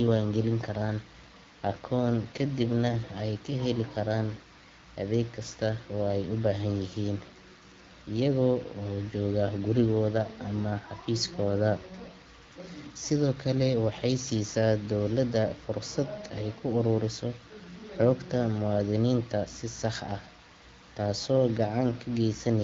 diiwaangelin karaan akoon, kadibna ay ka heli karaan adeeg kasta oo ay u baahan yihiin iyaga oo jooga gurigooda ama xafiiskooda. Sidoo kale, waxay siisaa dowladda fursad ay ku ururiso xogta muwaadiniinta si sax ah, taasoo gacan ka